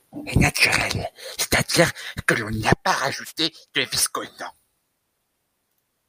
est naturelle, c'est-à-dire que l'on n'y a pas rajouté de viscosant.